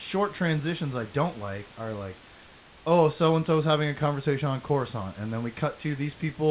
short transitions I don't like are like, oh, so and so's having a conversation on Coruscant. And then we cut to these people